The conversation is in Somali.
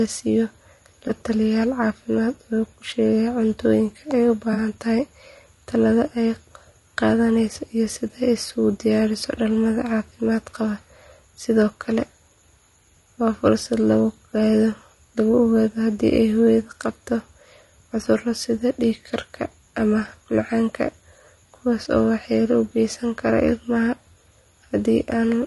la siiyo la taliyayaal caafimaad oo u sheegaya cuntooyinka ay u baahan tahay talaalada ay qaadaneyso iyo sida ay isugu diyaariso dhalmada caafimaad qabta sidoo kale waa fursad lagu ogaado hadii hooyadu qabto cuduro sida dhiig karka ama macaanka kuwaasoo waxyeelo u geysan kara ilmaha hadii aan